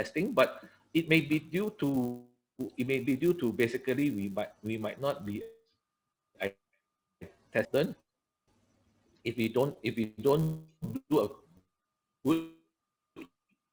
testing, but it may be due to, it may be due to basically we might, we might not be tested if we don't, if we don't do a good